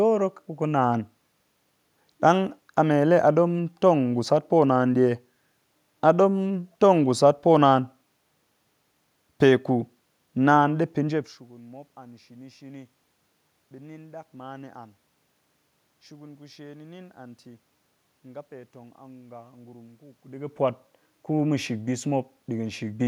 kyor ku naan, ɗang a mee lee a ɗom tong ngu sat poo naan ɗii eh? A ɗom tong ngu sat poo naan, peku naan ɗi pɨ njep shukun mop an shini shini ɓe nin ɗak man ni an, shukun ku she ni nin an te "ngape tong a nga a ngurum ku ka ɗi ka pwat ku shikbis mop digin shikbis"